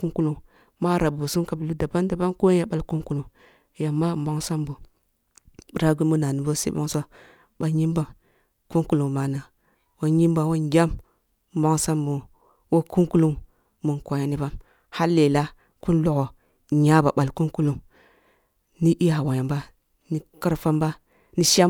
kun kullung mwa nabisum kabihu daban daban koyen ya ɓal kun kullung yamba mbongsam boh birah gumi nnabo said ai bonsoh bayimbam kun kullung mun koyibam har lela kin logoh inyaba balk un kullung ni iyawa yan ba, ni karfam ba, ni shamban